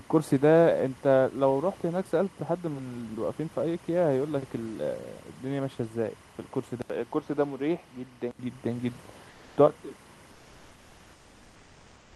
الكرسي ده انت لو رحت هناك سألت حد من اللي واقفين في ايكيا هيقول لك الدنيا ماشية ازاي في الكرسي ده الكرسي ده مريح جدا جدا جدا تقعد-